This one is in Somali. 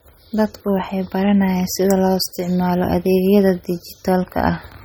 Dadku waxay baranayaan sida loo isticmaalo adeegyada dhijitaalka ah.